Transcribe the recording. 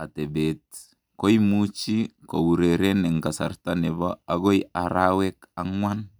atebeet , komaimuchi koureren en kasarta nebo akoi araweek angwan